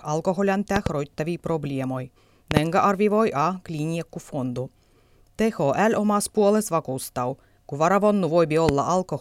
alkoholin tähroittavia probleemoi, nenga arvivoi a kliniikku fondu. THL omas puoles vakuustau, kun varavonnu voi olla alkoholin